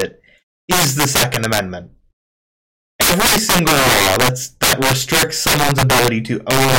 it is the Second Amendment every single law that's that restricts someone's ability to own a